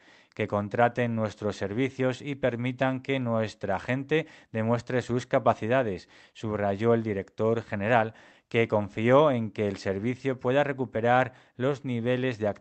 que contraten nuestros servicios y permitan que nuestra gente demuestre sus capacidades, subrayó el director general, que confió en que el servicio pueda recuperar los niveles de